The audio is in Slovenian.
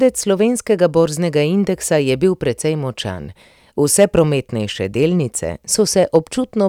Padec slovenskega borznega indeksa je bil precej močan, vse prometnejše delnice so se občutno